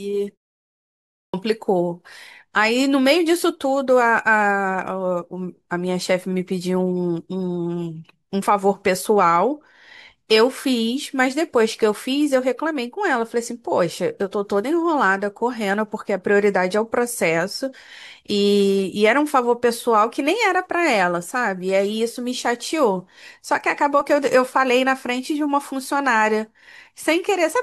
complicou. Aí, no meio disso tudo, a, a, a, o- a minha chefe me pediu um, um, um favor pessoal. Eu fiz, mas depois que eu fiz, eu reclamei com ela. Falei assim, poxa, eu tô toda enrolada, correndo, porque a prioridade é o processo. E, e era um favor pessoal que nem era pra ela, sabe? E aí isso me chateou. Só que acabou que eu, eu falei na frente de uma funcionária, sem querer. Sabe